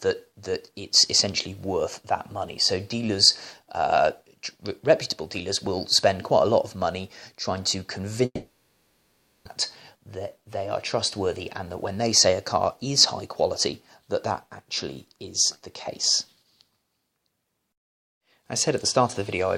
that that it's essentially worth that money. So dealers. Uh, reputable dealers will spend quite a lot of money trying to convince that that they are trustworthy and that when they say a car is high quality, that that actually is the case. I said at the start of the video